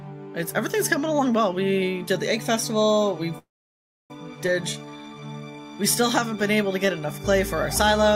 It's everything's coming along well. We did the egg festival, we did bridge. We still haven't been able to get enough clay for our silo,